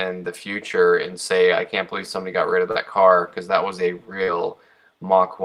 in the future and say, I can't believe somebody got rid of that car because that was a real Mach